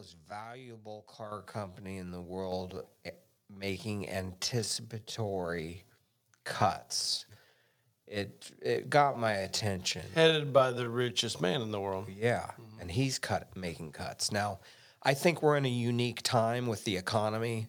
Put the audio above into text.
valuable car company in the world eh, making anticipatory cuts. It it got my attention. Headed by the richest man in the world. Yeah, mm-hmm. and he's cut making cuts now. I think we're in a unique time with the economy.